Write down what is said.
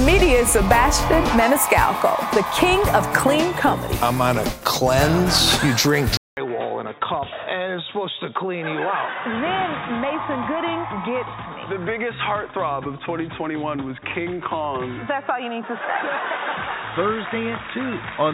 comedian Sebastian Maniscalco, the king of clean comedy. I'm on a cleanse. You drink drywall in a cup, and it's supposed to clean you out. Then Mason Gooding gets me. The biggest heartthrob of 2021 was King Kong. That's all you need to say. Thursday at 2 on